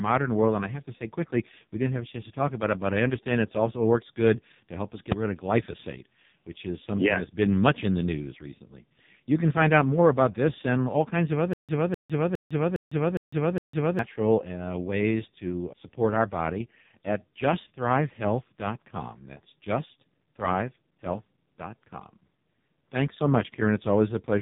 modern world. And I have to say quickly, we didn't have a chance to talk about it, but I understand it also works good to help us get rid of glyphosate, which is something yeah. that's been much in the news recently. You can find out more about this and all kinds of other natural uh, ways to support our body at justthrivehealth.com. That's justthrivehealth.com. Thanks so much, Kiran. It's always a pleasure